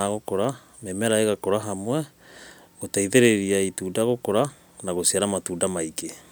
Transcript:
gũkũra, mĩmera ĩgakũra hamwe, gũteĩthĩrĩrĩa ĩtũnda gũkũra na gũcĩara matũnda maĩngĩ